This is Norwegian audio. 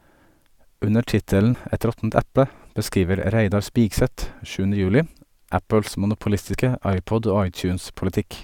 Under tittelen «Et råttent eple» beskriver Reidar Spigseth 7. juli Apples monopolistiske iPod- og iTunes-politikk.